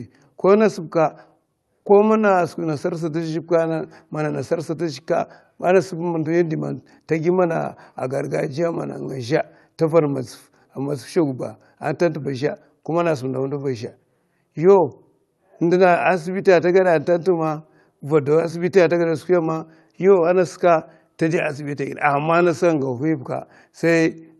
ko nasba amana gargajiya, ndohi dè man tagi mana gargajiya man a nga ba azhè, yau ndèna asibiti atagaèa atanta ma, vodo a asibiti atagaè ma, nasa ba tadè asibiti ginè ama angasa ba